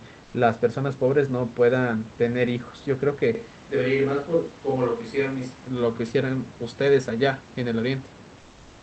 las personas pobres no puedan tener hijos. Yo creo que debería ir más por como lo que hicieron, is- lo que hicieron ustedes allá en el Oriente.